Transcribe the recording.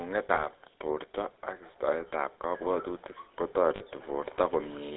ab borto ak istaet ab kabwatutik kotareti borto komyeit